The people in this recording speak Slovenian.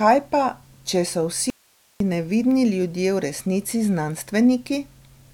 kaj pa, če so vsi nevidni ljudje v resnici znanstveniki?